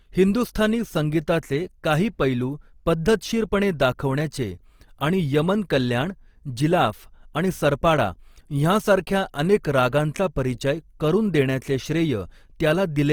हिंदुस्थानी संगीताचे काही पैलू पद्धतशीरपणे दाखवण्याचे आणि यमन कल्याण, जिलाफ आणि सरपाडा ह्यांसारख्या अनेक रागांचा परिचय करून देण्याचे श्रेय त्याला दिले